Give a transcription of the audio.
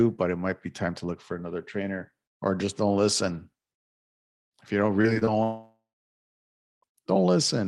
but it might be time to look for another trainer or just don't listen. If you don't really don't want don't listen